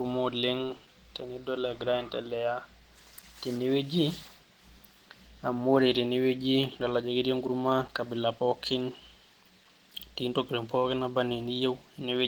enkurma oleng tenidol egiraa aendelea tenewueji amu ore tenewueji idol ajo ketii enkurka enkabila pookin etii intokitin pooki nebanaa eneiyieu enewueji